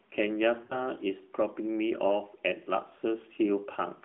Kenyatta IS dropping Me off At Luxus Hill Park